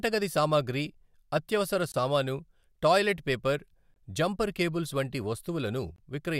వంటగది సామాగ్రి, అత్యవసర సామాను, టాయిలెట్ పేపర్, జంపర్ కేబుల్స్ వంటి వస్తువులను